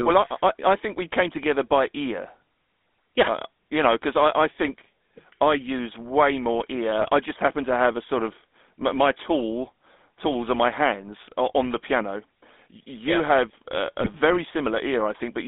well, I, I, I think we came together by ear. Yeah, uh, you know, because I, I think I use way more ear. I just happen to have a sort of my tool tools are my hands are on the piano. You yeah. have a, a, very similar ear, I think, but